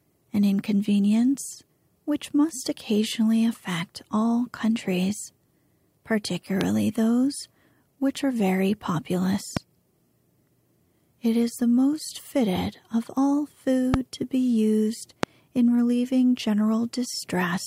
an inconvenience which must occasionally affect all countries, particularly those which are very populous. It is the most fitted of all food to be used in relieving general distress